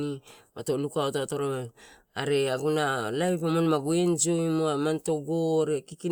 moto lukauto atorai-mani, are aguna laip imano magu enjoimua, manito gore,